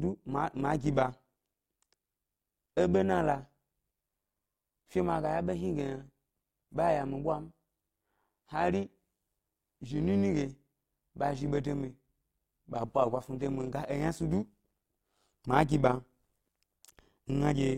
du ma ma gi ɓa, é ɓena loa, ʻfe ma ga ya be hni ge yna ɓa ya mi ʻɓwa m, hari zhi nini ge ɓa zhi ɓe de mi yi, ɓa kpa ebwa snu de mi yi mi ga eyna si du ma gi ɓa, ngna ɗye